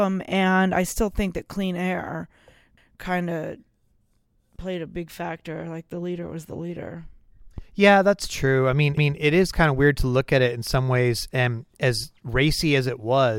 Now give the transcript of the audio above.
them and I still think that clean air kind of played a big factor like the leader was the leader. Yeah, that's true. I mean, it is kind of weird to look at it in some ways and as racy as it was,